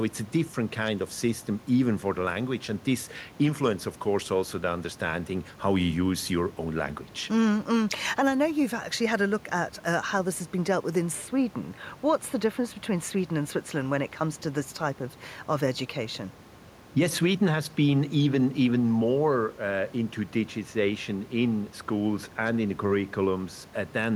it's a different kind of system, even for the language. And this influence, of course, also the understanding how you use your own language. Mm-mm. And I know you've actually had a look at uh, how this has been dealt with in Sweden. What's the difference between Sweden and Switzerland when it comes to this type of, of education? Yes, Sweden has been even even more uh, into digitization in schools and in the curriculums uh, than